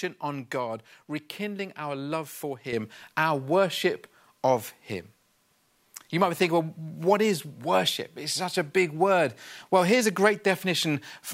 on God, rekindling our love for Him, our worship of Him. You might be thinking, well, what is worship? It's such a big word. Well, here's a great definition from